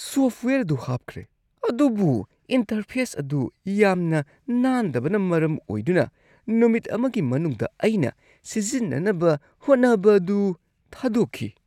Software ꯑꯗꯨ ꯍꯥꯞꯈ꯭ꯔꯦ ꯑꯗꯨꯕꯨ ꯏꯟꯇꯔꯐꯦꯁ ꯑꯗꯨ ꯌꯥꯝꯅ ꯅꯥꯟꯗꯕꯅ ꯃꯔꯝ ꯑꯣꯏꯗꯨꯅ ꯅꯨꯃꯤꯠ ꯑꯃꯒꯤ ꯃꯅꯨꯡꯗ ꯑꯩꯅ ꯁꯤꯖꯤꯟꯅꯅꯕ ꯍꯣꯠꯅꯕꯗꯨ ꯊꯥꯗꯣꯛꯈꯤ꯫